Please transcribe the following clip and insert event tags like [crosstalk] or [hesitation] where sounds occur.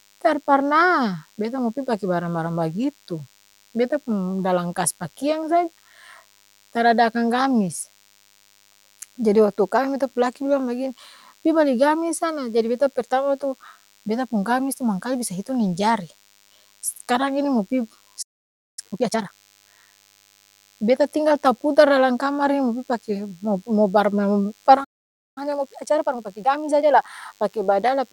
Tar parnaah beta mo pi pake barang-barang bagitu, beta pung dalang kas pakeang saja, tarada akang gamis, jadi waktu kaweng beta pung laki bilang bagini pi bali gamis sana! Jadi beta pertama tu, beta pung gamis tu mangkali bisa hitung deng jari, s'karang ini mo pi mo-pi acara, beta tinggal taputar dalang kamar ini mo pi pake [hesitation] par hanya mo pi acara par mo pake gamis saja laa pake bada la pi